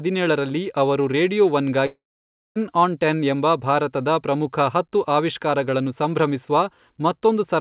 ಹದಿನೇಳರಲ್ಲಿ ಅವರು ರೇಡಿಯೊ ಒನ್ಗಾಗಿ 'ಟೆನ್ ಆನ್ ಟೆನ್',ಎಂಬ ಭಾರತದ ಪ್ರಮುಖ ಹತ್ತು ಆವಿಷ್ಕಾರಗಳನ್ನು ಸಂಭ್ರಮಿಸುವ ಮತ್ತೊಂದು